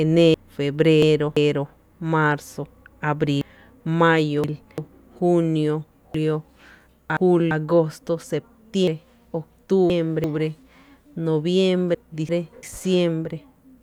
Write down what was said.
enɇ e nún e re láá’ra kö’. ⱥ’ jé jnⱥⱥ e náá’ fí kié’ xí nǿǿ: